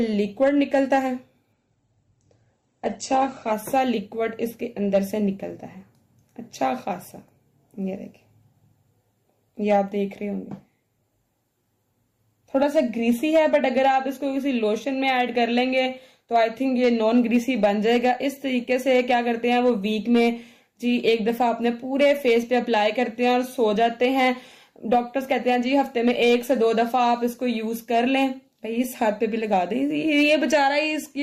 liquid निकलता है अच्छा खासा लिक्विड इसके अंदर से निकलता है अच्छा खासा ये देखिए ये आप देख रहे होंगे थोड़ा सा ग्रीसी है बट अगर आप इसको किसी लोशन में ऐड कर लेंगे तो आई थिंक ये नॉन ग्रीसी बन जाएगा इस तरीके से क्या करते हैं वो वीक में जी एक दफा अपने पूरे फेस पे अप्लाई करते हैं और सो जाते हैं डॉक्टर्स कहते हैं जी हफ्ते में एक से दो दफा आप इसको यूज कर लें भाई इस हाथ पे भी लगा दें ये बेचारा इस